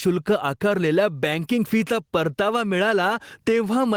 शुल्क आकारलेल्या बँकिंग फीचा परतावा मिळाला तेव्हा